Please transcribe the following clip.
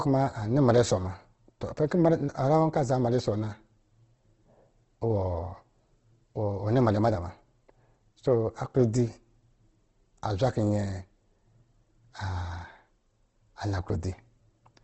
nkɔ̄ azaa nmalɛ ɔsɔ wɔ na wɔ nɔ nmalɛ mada muna to adodzi azwa kɔ̄ nyɛ a nɔ naklodzi